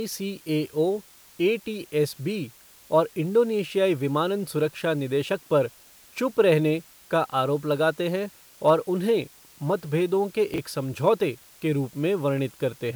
ICAO, ATSB और इंडोनेशियाई विमानन सुरक्षा निदेशक पर 'चुप रहने' का आरोप लगाते हैं, और उन्हें 'मतभेदों के एक समझौते' के रूप में वर्णित करते